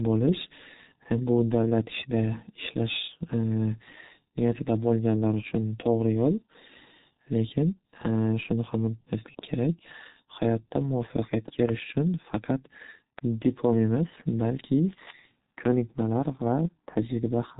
bo'lish bu davlat ishida ishlash niyatida bo'lganlar uchun to'g'ri yo'l. Lekin shuni ham unutmaslik kerak, hayotda muvoffaqiyatga erishish uchun faqat diplom emas, balki ko'nikmalar va tajriba